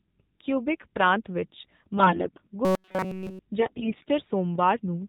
Quebec ਪ੍ਰਾਂਤ ਵਿੱਚ, ਮਾਲਕ ਗੁੱਡ ਫ੍ਰਾਈਡੇ ਜਾਂ ਈਸਟਰ ਸੋਮਵਾਰ ਨੂੰ